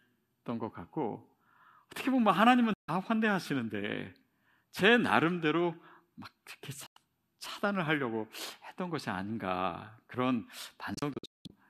강했던 것 같고 어떻게 보면 뭐 하나님은 다 환대하시는데 제 나름대로 막 이렇게 차단을 하려고 했던 것이 아닌가 그런 반성도 좀